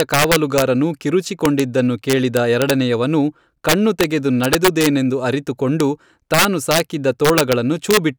ಕಾವಲುಗಾರನು ಕಿರುಚಿ ಕೊಂಡಿದನ್ನು ಕೇಳಿದ ಎರಡನೆಯವನು ಕಣ್ಣು ತೆಗೆದು ನಡೆದುದೇನೆಂದು ಅರಿತುಕೊಂಡು ತಾನು ಸಾಕಿದ್ದ ತೋಳಗಳನ್ನು ಛೂ